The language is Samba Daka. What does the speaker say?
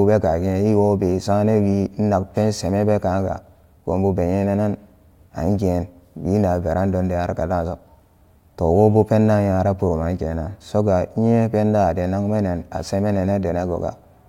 gobabekagen iwobe sananwi inakpensemen bekaga gobu benyenanan angen udina werandon de harkadanso to wobo penda nyara puraman kenan soga innye penda ade nagmanan asemanana denan gogo